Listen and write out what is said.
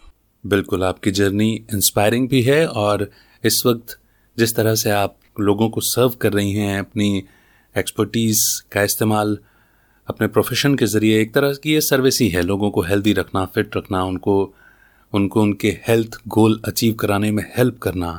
बिल्कुल आपकी journey inspiring भी है और इस वक्त जिस तरह से आप लोगों को सर्व कर रही हैं अपनी एक्सपर्टीज़ का इस्तेमाल अपने प्रोफेशन के ज़रिए एक तरह की ये सर्विस ही है लोगों को हेल्दी रखना फिट रखना उनको उनको उनके हेल्थ गोल अचीव कराने में हेल्प करना